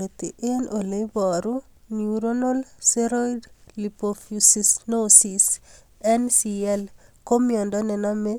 eng' ole iparugNeuronal ceroid lipofuscinosis (NCL) ko miondo nenamie